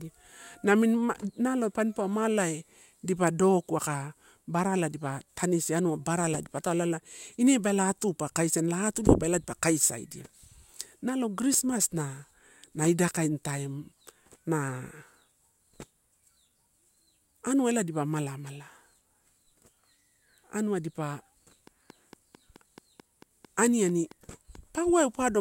Namini, nalo panpauwa ma alai dipa doku aka barala dipa tanisi anua baraala dipa patalo ai, ineba atu pa kaisaina ela atudia pido kisaidia. Nalo girismasi na, na ida kaini taim na, anua ela dipa malamala, anua dipa aniani tau uwaeupado